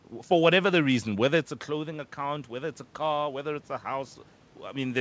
for whatever the reason, whether it's a clothing account, whether it's a car, whether it's a house, I mean, there's the